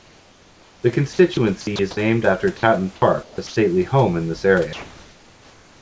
The constituency is named after Tatton Park, a stately home in this area.